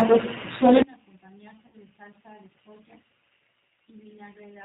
platos suelen acompañarse de salsa de soja y vinagre de